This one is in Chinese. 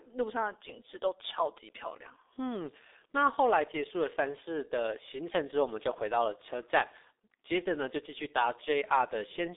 路上的景致都超级漂亮。嗯，那后来结束了三世的行程之后，我们就回到了车站。接着呢，就继续搭 JR 的仙